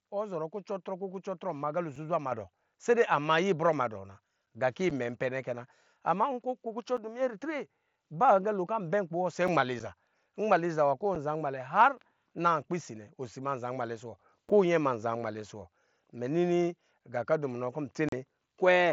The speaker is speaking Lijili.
ɔzɔrɔ kucɔtrɔ kɔ kucɔ trɔ zɔrɔ zuzwa madɔ sede ama ayɛ brɔ madɔ na aga kɔ iwɛ npɛ nɛ kɛ na ama nkɔ ɔ kukucɔ du minyɛ ritre ba aga lo kɔ anbɛ nkpi, wɔ se nmaliza maliza nwa kɔ wɔn zanmɛlɛ har na nkpi si nɛ osi ma anza nmalɛ ɔsɔ wɔ konyɛ anza nmalɛ ɔsɔ wɔ mɛ nini nga kɔ ndu nunɔ kɔ ntsene kwɛ